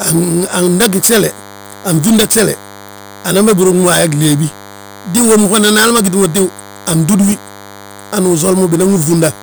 andagí gsele, anŧinda gsele, anba guruŋa ayaa gleebi. Tíw wommu fana nda hal mo giti mo tíw, antúdi wi, hanu usoli mo binan wu ŧunda.